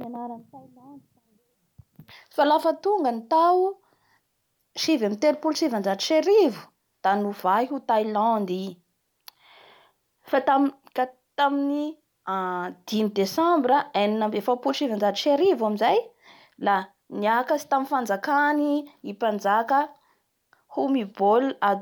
anaran'ny Tailande taloha fa lafa tonga ny tao sivy ambin'ny telopolo sy sivanjato sy arivo da novay ho Tailande i. Fa tamin- tamin'ny dimy desambra enina ambin'ny efapolo sy sivanjatao sy arivo amizay la niakatsy tamin'ny fanjakany i mpanjaka Homibole